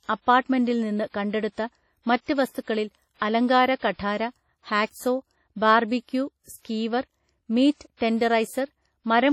അപ്പാർട്ട്‌മെൻ്റിൽ നിന്ന് കണ്ടെടുത്ത മറ്റ് വസ്തുക്കളിൽ അലങ്കാര കഠാര, hacksaw, barbecue skewer, meat tenderiser,